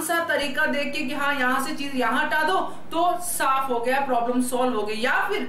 सा तरीका देख के कि हाँ यहां से चीज यहां हटा दो तो साफ हो गया प्रॉब्लम सॉल्व हो गई या फिर